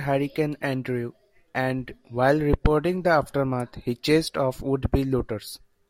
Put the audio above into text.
Hurricane Andrew and while reporting the aftermath he chased off would-be looters.